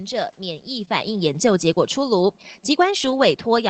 者免疫反应研究结果出炉，疾管署委托阳